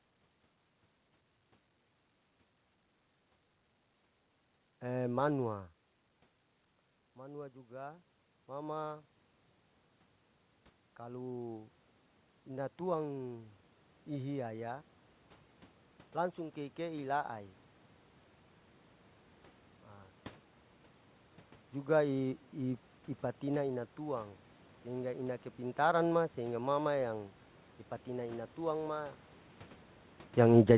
manwa, manwa juga ma ma kalu ina tuang ihiaya langsung kei-kei ila'ay, a juga i-i-ipatina ina tuang, sehingga ina kepintaran ma sehingga ma ma yang ipatina ina tuang ma, yang